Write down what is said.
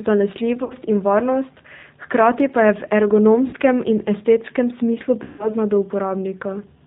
zanesljivost in varnost, hkrati pa je v ergonomskem in estetskem smislu prijazna do uporabnika.